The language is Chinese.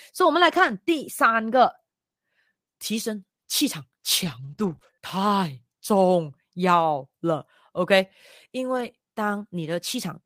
所以我们来看第三个，提升气场强度太重要了。OK，因为当你的气场